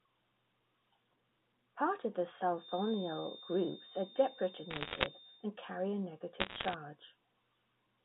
Part of the sulfonyl groups are deprotonated and carry a negative charge.